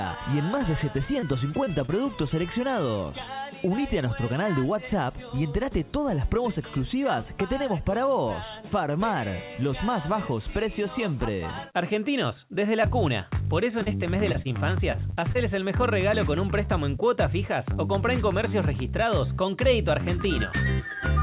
y en más de 750 productos seleccionados. Unite a nuestro canal de WhatsApp y enterate todas las promos exclusivas que tenemos para vos. Farmar, los más bajos precios siempre. Argentinos, desde la cuna. Por eso en este mes de las infancias, haceles el mejor regalo con un préstamo en cuotas fijas o compra en comercios registrados con crédito argentino.